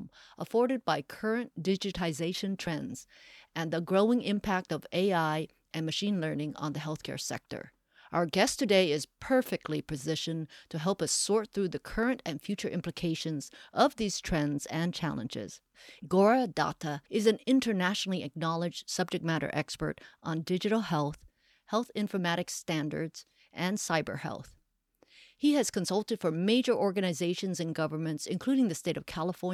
afforded by current digitization trends and the growing impact of AI and machine learning on the healthcare sector. Our guest today is perfectly positioned to help us sort through the current and future implications of these trends and challenges. Gora Datta is an internationally acknowledged subject matter expert on digital health, health informatics standards, and cyber health. He has consulted for major organizations and governments, including the state of California,